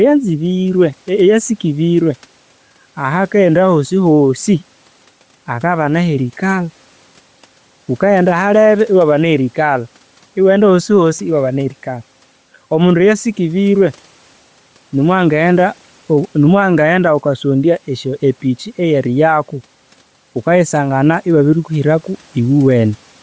omunduoywanzibirwe eyasikibirwe, ahakaghenda ahosihosi, akabana aherikalha. Akaghenda halebe iniabana aherikalha iwaghenda ahosihosi iwabana aherikalha. Omundu oyo sikibirwe, no muwangaghenda ghukasondya esypi epiki eyerighendako, ghukayisangana ibabirikuhirako iwuwene